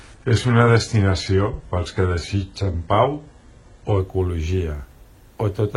És una destinació pels que desitgen pau o ecologia, o